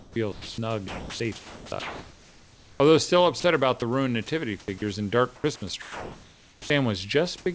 feel snug and safe inside. Although still upset about the ruined nativity figures and dark Christmas Sam was just